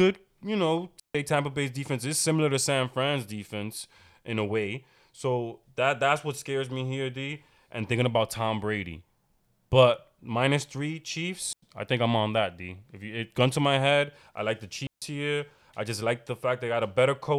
could you know say Tampa Bay's defense is similar to San Fran's defense in a way. So that that's what scares me here, D. And thinking about Tom Brady, but minus three Chiefs. I think I'm on that, D. If you it gun to my head, I like the Chiefs here. I just like the fact they got a better